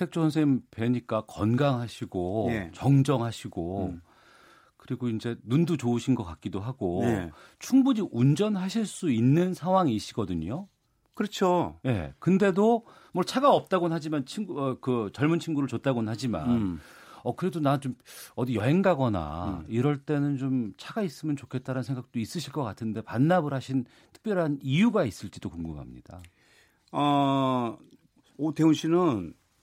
양택조 선생님 뵈니까 건강하시고 예. 정정하시고 음. 그리고 이제 눈도 좋으신 것 같기도 하고 예. 충분히 운전하실 수 있는 상황이시거든요. 그렇죠. 예. 근데도 뭐 차가 없다곤 하지만 친구 어, 그 젊은 친구를 줬다곤 하지만 음. 어 그래도 나 좀 어디 여행 가거나 음. 이럴 때는 좀 차가 있으면 좋겠다라는 생각도 있으실 것 같은데 반납을 하신 특별한 이유가 있을지도 궁금합니다. 어 오태훈 씨는